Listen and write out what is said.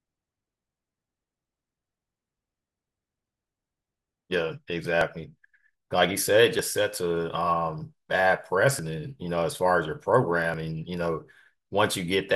Yeah, exactly. Like you said, just sets a um bad precedent, you know, as far as your programming, you know, once you get